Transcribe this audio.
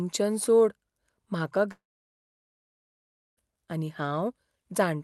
pension सोड, म्हाका आनी हांव